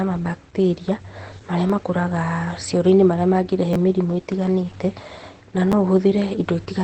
ma bacteria, marĩa makũraga cioro, marĩa mangĩrehe mĩrimũ itiganĩte, na ũhũthire indo